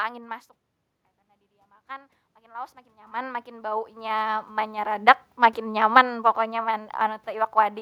angin masuk kaytu nah. Didiamakan makin lawas makin nyaman, makin baunya menyaradak, makin nyaman pokonya anu tu iwak wadi